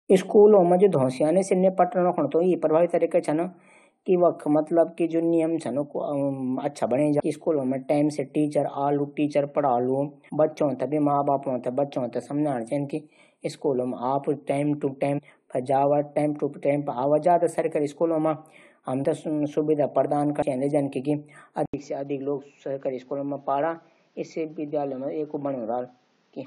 कै दगड शादी कनू सबसे पहले वेकू बारे मा जनणू जरूरी कि वू शादी से खुस छै की नी। कखि ऊ अपड परिवार दबाब मा शादी त नी कनू। क्या ऊ तुमथे पंशद करूदु करदी।